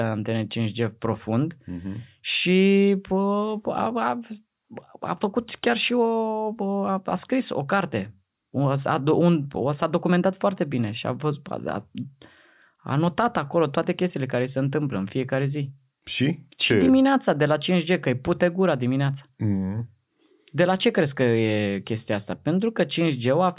antene 5G profund uh-huh. și uh, a, a, a făcut chiar și o... a, a scris o carte. S-a, un, s-a documentat foarte bine și a, văzut, a, a notat acolo toate chestiile care se întâmplă în fiecare zi. Și? Și Ce? dimineața, de la 5G, că îi pute gura dimineața. Uh-huh. De la ce crezi că e chestia asta? Pentru că 5G